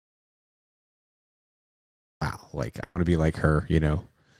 wow, like I want to be like her, you know,